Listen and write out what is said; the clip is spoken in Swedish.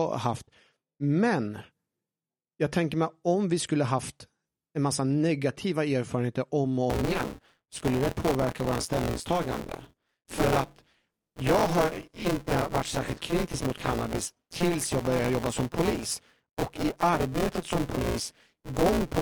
haft. Men jag tänker mig om vi skulle haft en massa negativa erfarenheter om och om igen, skulle det påverka våran ställningstagande? För att jag har inte varit särskilt kritisk mot cannabis tills jag började jobba som polis. Och i arbetet som polis, gång på